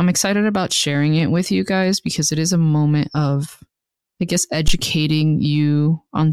I'm excited about sharing it with you guys because it is a moment of I guess, educating you on